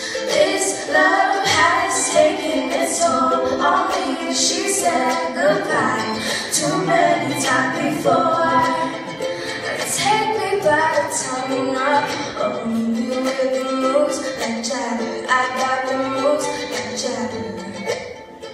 this love has taken its toll on me. She said goodbye.